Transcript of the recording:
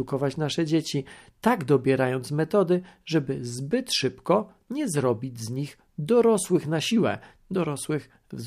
edukować nasze dzieci, tak dobierając metody, żeby zbyt szybko nie zrobić z nich dorosłych na siłę, dorosłych w